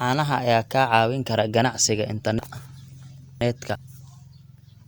Caanaha ayaa kaa caawin kara ganacsiga internetka.